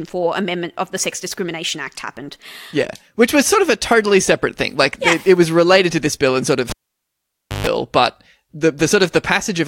for amendment of the Sex Discrimination Act happened. Yeah, which was sort of a totally separate thing. Like yeah. it was related to this bill and sort of bill, but the the sort of the passage of